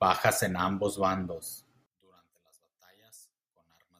"bajas en ambos bandos" durante las batallas con armas